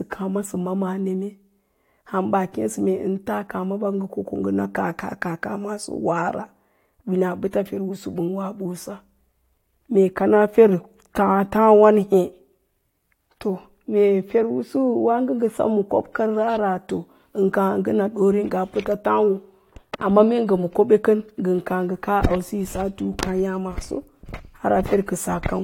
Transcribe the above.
kááma sə ma ma a neme, ham ban taasə ɓa, ngə ko ko ngá na kaa kaa kaa maso sə wara ale winaɓəta fer'usu ɓən bose, mee kanaa fer táá tááwan hé. To, mee fer'usu pə wáágo ngə sem kob karara wáágo ən káá ngə ɗoore ngaa pətə wawo amma mee ngə ma koɓa kən ngən káá ngə kaa ausiyi ngaa tukaa yáá maso har awo fer u kəsaa kang'wá